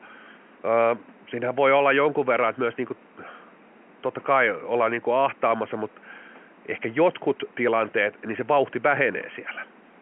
– Öö, siinähän voi olla jonkun verran, että myös niin kuin, totta kai ollaan niin kuin ahtaamassa, mutta ehkä jotkut tilanteet, niin se vauhti vähenee siellä.